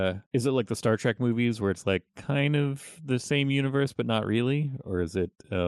is it like the Star Trek movies where it's like kind of the same universe but not really, or is it